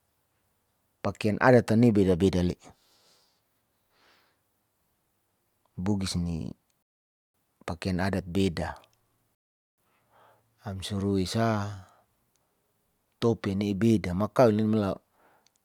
Pakian adat ani beda beda le, bugis ni pakin adat beda amsurui esa topi ania ibeda makauli limula